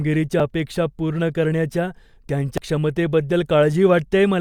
कामगिरीच्या अपेक्षा पूर्ण करण्याच्या त्यांच्या क्षमतेबद्दल काळजी वाटतेय